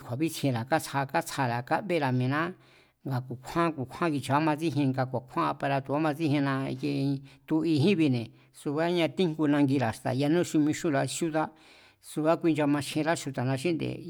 kju̱a̱bítsjienra̱ kátsjara̱, kabéra̱ mi̱e̱ná nga ku̱a̱kjúán ki̱cha̱ kamatsíjien, nga ku̱a̱kjúán aparato̱ kámatsíjienna tu̱ i̱jínbi̱ne̱ subá ñatíjngu nangira̱ xta̱ yanú xi ixúnra̱a cíúdád, subá kui nchamachjenrá chju̱ta̱na xínde̱